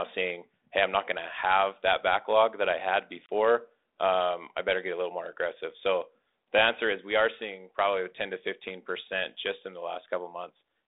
seeing, hey, I'm not going to have that backlog that I had before. Um, I better get a little more aggressive. So the answer is we are seeing probably 10 to 15% just in the last couple months